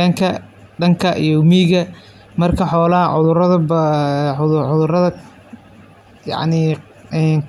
deganka, danka iyo miqaa marka xoola cudurada, cayni